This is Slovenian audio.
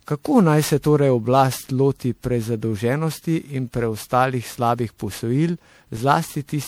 Kako naj se torej oblast loti prezadolženosti in preostalih slabih posojil, zlasti